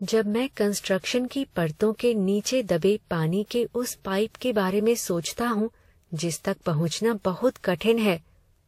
जब मैं कंस्ट्रक्शन की परतों के नीचे दबे पानी के उस पाइप के बारे में सोचता हूँ, जिस तक पहुँचना बहुत कठिन है,